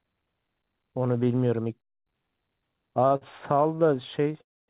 Onu bilmiyorum. İlk- Aa sal da şey